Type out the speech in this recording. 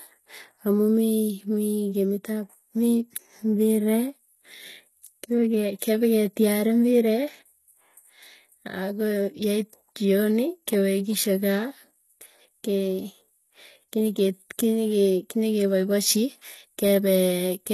amuu mii, mii game iit ap mii mpiree, kepeke kepeke tiar imbiree. Akoo yeit jioni kewekisye kaa, kee kenyiket kenyike kenyikepaipachi, kepee